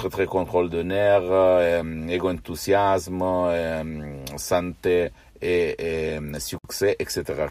très très contrôle de nerfs, euh, euh, égo-enthousiasme, santé et, succès, etc.,